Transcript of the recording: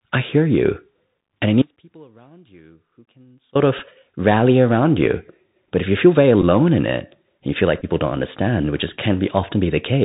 I hear you. And it needs sort of rally around you. But if you feel very alone in it, and you feel like people don't understand, which is, can be often be the